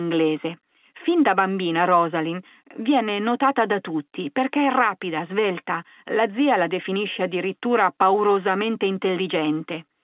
inglese. Fin da bambina Rosalind viene notata da tutti perché è rapida, svelta, la zia la definisce addirittura paurosamente intelligente.